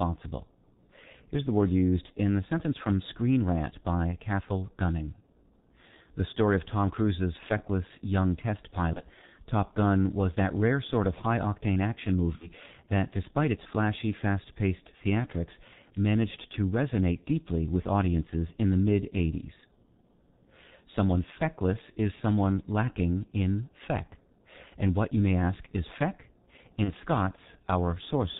irresponsible. Here's the word used in a sentence from Screen Rant by Cathal Gunning. The story of Tom Cruise's feckless young test pilot, Top Gun was that rare sort of high octane action movie that, despite its flashy, fast paced theatrics, managed to resonate deeply with audiences in the mid 80s. Someone feckless is someone lacking in feck. And what you may ask is feck? In Scots, our source